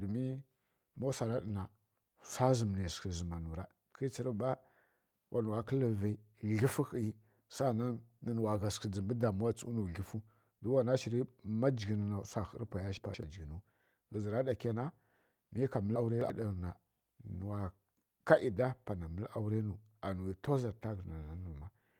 domin ma wsa ra ɗa na wsa zǝmi nai sǝghǝ zǝma nu ra kǝ tsirǝvǝ ɓa manuwa kǝllǝvi glifǝ khi saanan nǝ nuwa sǝghǝ jimbǝ tsu nu glǝfu domin wana shiri sa khǝr pwaya shi pa jighinu ghǝzǝ ra ɗa kǝnan mi ka mǝlǝ awrai ɗanu na nǝ nuwa kaˈyida pana mǝl awrai ya nuwa nu anu tozarta ghǝna nananu ma